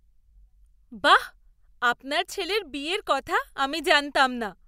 বাহ্! আপনার ছেলের বিয়ের কথা আমি জানতাম না!